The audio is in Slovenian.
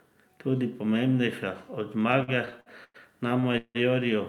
Tudi pomembnejša od zmage na majorju?